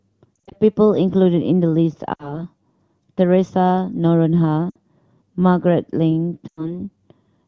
the people included in the list are Theresa Noronha Margaret Leng Tan